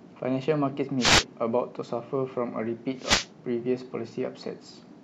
financial markets may be about to suffer from A repeat of previous policy upsets